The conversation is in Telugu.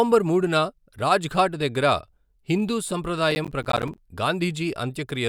నవంబర్ మూడున రాజ్ఘాట్ దగ్గర హిందూ సంప్రదాయం ప్రకారం గాంధీజీ అంత్యక్రియలు